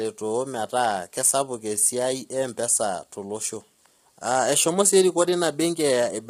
aretoo metaa kesapu esiai empesa oleng eshomo si erikore enabenki ailepunye